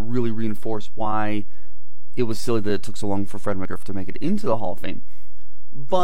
really reinforce why it was silly that it took so long for Fred McGriff to make it into the Hall of Fame. But